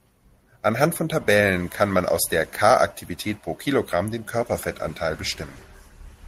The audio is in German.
Anhand von Tabellen kann man aus der K-Aktivität pro kg den Körperfettanteil bestimmen.